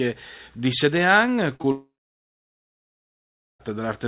di Sedean, con